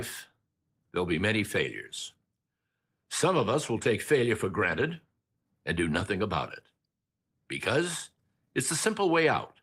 life, there'll be many failures. Some of us will take failure for granted and do nothing about it because it's the simple way out.